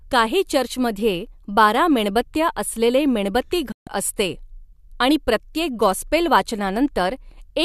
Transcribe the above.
काही चर्चमध्ये बारा मेणबत्त्या असलेले मेणबत्तीघर असते आणि प्रत्येक गॉस्पेल वाचनानंतर,